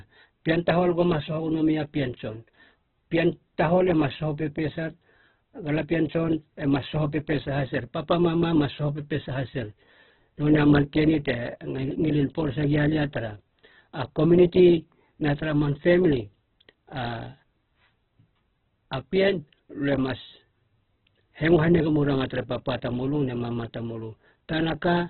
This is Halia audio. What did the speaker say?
pien tahol goma soho gono mei a pien tson. Pien tahol e mas soho pepesar a galapien tson e mas soho pepesa haser. Papa mama mas soho pepesa hasir. Nonei a manke ni te ngilin polase gialia tara a komuniti na tara man femli. A- a pien, lö e mas hengo hanigem u ranga tere papa tamölö ne mama tamölö. Tana ka